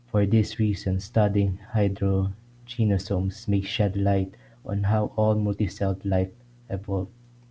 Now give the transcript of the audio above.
For this reason, studying hydrogenosomes may shed light on how all multi-celled life evolved.